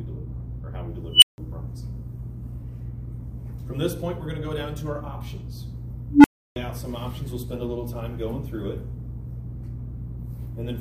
deliver, or how we deliver we promise. From this point, we're gonna go down to our options. out some options, we'll spend a little time going through it. And then